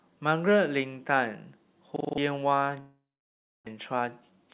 Margaret Leng Tan Ho Yen Wah and Chua